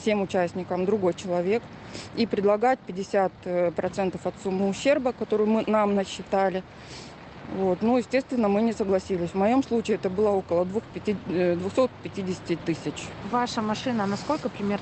всем участникам другой человек и предлагать 50% э, от суммы ущерба, которую мы, нам насчитали. Вот. Ну, естественно, мы не согласились. В моем случае это было около 250 э, тысяч. Ваша машина, насколько примерно